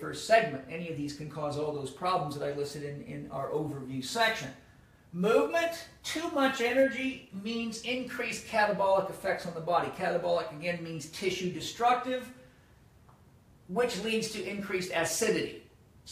first segment, any of these can cause all those problems that I listed in, in our overview section. Movement, too much energy means increased catabolic effects on the body. Catabolic, again, means tissue destructive, which leads to increased acidity.